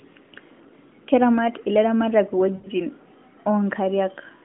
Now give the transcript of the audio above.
Keramat ilaramatak wejitin oo nkiriak